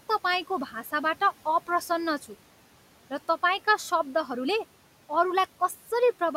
तपाईँको भाषाबाट अप्रसन्न छु र तपाईँका शब्दहरूले अरूलाई कसरी प्रभाव